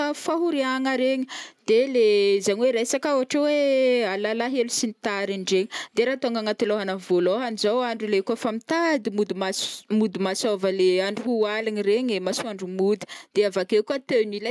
fahoriagna regny, de le zegny oe resaka ôhatra oe alalahelo sy ny tariny regny, de raha tônga agnaty lôhana vôlôhany zao andro le kô fa mitady mody mass- mody masôva le andro ho aligny iregny ai, masoandro mody, de avakeo koa tenue lai